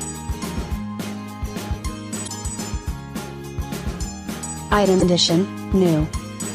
Item condition, new.